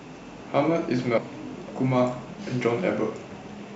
Hamed Ismail Kumar and John Eber